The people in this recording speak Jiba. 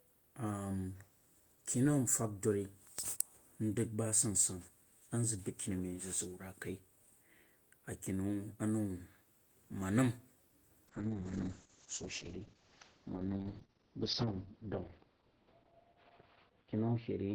keh nan nfag duri nsid ba sasa nzang bang keni mai nzang re kah, a kene anau hah mannam anau mannam so she re bang sanu dang sid kenu she ri